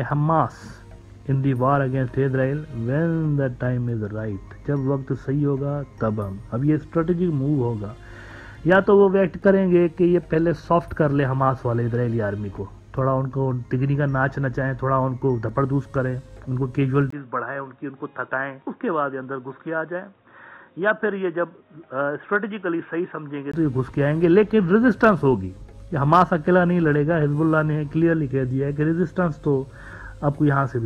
Hamas in the war against Israel when the time is right जब वक्त सही होगा तब हम अब ये स्ट्रेटेजिक मूव होगा या तो वो व्यक्त करेंगे कि ये पहले सॉफ्ट कर ले हमास वाले इसराइली आर्मी को थोड़ा उनको डिग्री का नाच नचाएं थोड़ा उनको धपड़दूस करें उनको कैजुअलिटीज़ बढ़ाएं उनकी उनको थकाएं उसके बाद ये अंदर घुस के आ जाएं या फिर ये जब स्ट्रेटेजिकली सही समझेंगे तो ये घुस के आएंगे लेकिन रेजिस्टेंस होगी हमास अकेला नहीं लड़ेगा हिजबुल्ला ने क्लियरली कह दिया है कि रेजिस्टेंस तो आपको यहाँ से भी